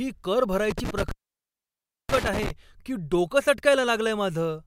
ही कर भरायची की डोकं सटकायला लागलंय माझं!